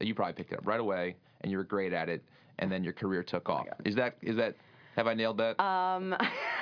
that you probably picked it up right away, and you were great at it, and then your career took off. is that is that have I nailed that? Um,